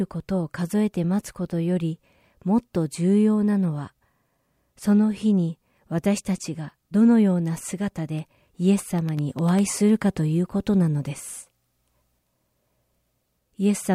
ることを数えて待つことよりもっと重要なのは、その日に私たちがどのような姿でイエス様にお会いするかということなのです。イエス